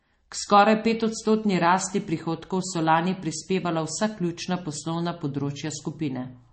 K skoraj petodstotni rasti prihodkov so lani prispevala vsa ključna poslovna področja skupine.